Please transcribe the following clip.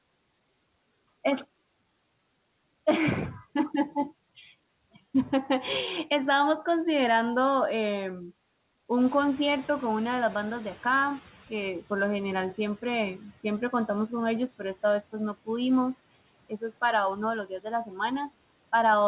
Es Estábamos considerando eh, un concierto con una de las bandas de acá, que por lo general siempre, siempre contamos con ellos, pero esta vez pues no pudimos. Eso es para uno de los días de la semana. Para